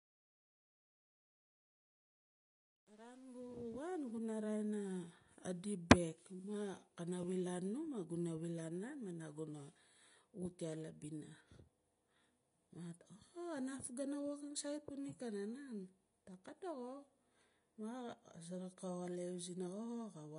analak ka ramarat mah ka piaat araan gu waan guna raa- in adi baayaak kana wilaan nu ma guna wilaan naan ma naguna wut ya labina. Ka piaat sh kanaf gana wokang sait unig kanan aam ka piat ka doxo mah ka suruk axaleu sina xo ka